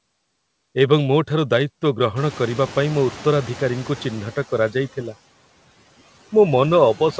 ଏବଂ ମୋ ଠାରୁ ଦାୟିତ୍ୱ ଗ୍ରହଣ କରିବା ପାଇଁ ମୋ ଉତ୍ତରାଧିକାରୀଙ୍କୁ ଚିହ୍ନଟ କରାଯାଇଥିଲା, ମୋ ମନ ଅବସାଦରେ